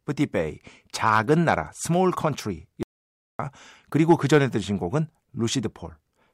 뿌티베이, 작은 나라, 스몰 컨트리 이런 그리고 그 전에 들으신 곡은 루시드 폴,